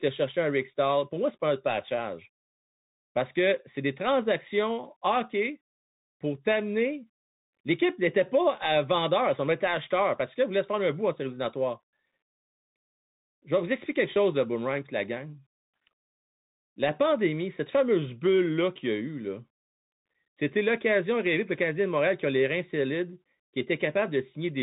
était chercher un Rick Stall. Pour moi, c'est pas un patchage. Parce que c'est des transactions hockey pour t'amener. L'équipe n'était pas à vendeur, on était acheteur parce qu'elle voulait se faire un bout en série Je vais vous expliquer quelque chose de Boomerang et la gang. La pandémie, cette fameuse bulle-là qu'il y a eu, là, c'était l'occasion rêvée pour le Canadien de Montréal qui a les reins solides, qui était capable de signer des